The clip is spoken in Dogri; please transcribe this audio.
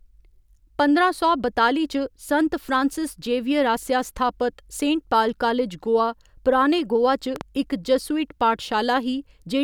पंदरां सौ बताली च संत फ्रांसिस जेवियर आसेआ स्थापत सेंट पाल कालेज, गोवा, पराने गोवा च इक जसुइट पाठशाला ही